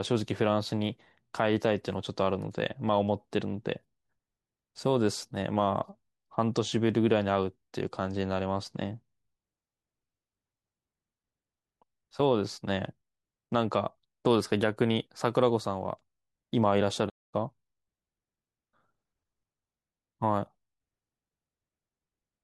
正直フランスに帰りたいっていうのもちょっとあるので、まあ思ってるので、そうですね。まあ半年ぶりぐらいに会うっていう感じになりますね。そうですね。なんか、どうですか逆に、桜子さんは今いらっしゃるかはい。